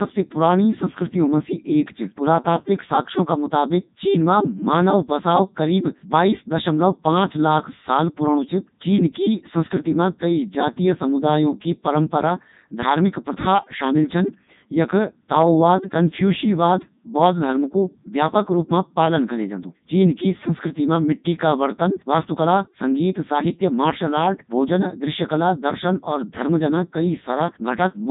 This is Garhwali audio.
सबसे पुराणी संस्कृतियों मा सी एक च। पुरातत्विक साक्ष्यों का मुताबिक चीन मा मानव बसाव करीब बाइस लाख साल पुराणु च। चीन की संस्कृति मा कई जातीय समुदायों की परंपरा, धार्मिक प्रथा शामिल छन। यख दाऊवाद, कन्फ्यूसीवाद धर्म कू व्यापक रूप मा पालन करै गै। चीन की संस्कृति मा मिट्टी का बर्तन, वास्तुकला, संगीत, साहित्य, मार्शल आर्ट, भोजन, दृश्य कला, दर्शन और धर्म जना कई सारा घटक